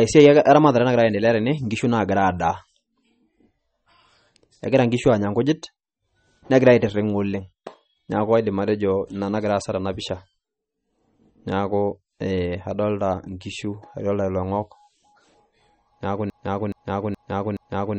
esiai eramatare nagira aendelea tene, nkishu nagira aadaa. egira inkishu aanya nkujit , negira aitiringa oleng ,niaku kaidim atejo ina nagira aas tena pisha , niaku adolta nkishu, adolta iloingok niaku